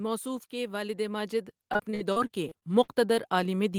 موصوف کے والد ماجد اپنے دور کے مقتدر عالم دین تھے